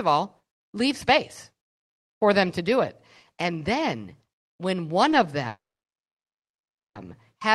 of all, leave space for them to do it. And then when one of them